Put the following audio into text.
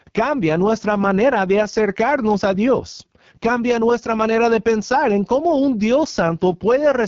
cambia nuestra manera de acercarnos a Dios. Cambia nuestra manera de pensar en cómo un Dios santo puede